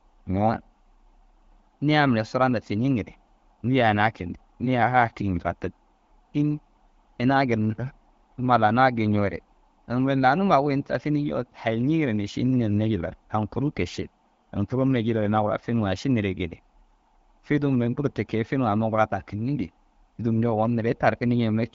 Nuu niĩya mire sura ndaa fiñiŋ ni, niĩ a ni a ke ndig niĩ ha ha fatin dig. Înni ina ginna amma laa nuwa gii ñoore ini guru laa numa agu in tira finii ñoore hajilñiiŋgire ši înni na hinne jillar aŋ kuruu ke ši. Aŋ kuru mire jire ina gura finiŋoo aši nirigi ni, fiduu mire bur te ke finiŋoo amma gura dakinni ni. Fiduu mire ogon noore tar finiŋoo